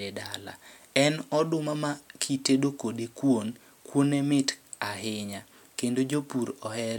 dala. En oduma ma kitedo kode kuon, kuone mit ahinya. kendo jopur ohere